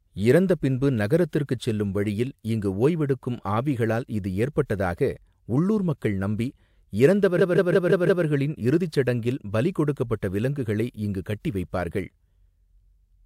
இறந்த பின்பு நரகத்திற்குச் செல்லும் வழியில் இங்கு ஓய்வெடுக்கும் ஆவிகளால் இது ஏற்பட்டதாக உள்ளூர் மக்கள் நம்பி, இறந்தவர்களின் இறுதிச் சடங்கில் பலி கொடுக்கப்பட்ட விலங்குகளை இங்கு கட்டி வைப்பார்கள்.